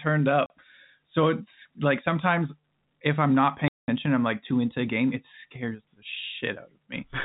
turned up. So it's like sometimes if I'm not paying attention, I'm like too into a game, it scares the shit out of me.